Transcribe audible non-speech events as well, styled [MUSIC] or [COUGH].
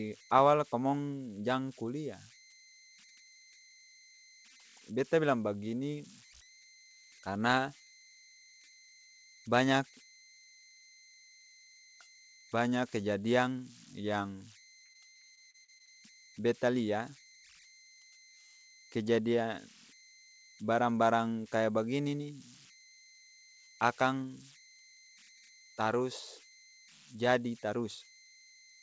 awal komong jang kuliah, [NOISE] beta bilang bagini, karna banyak, banyak kejadiang yang beta lia kejadian barang-barang kaya bagini ni, akang tarus jadi tarus.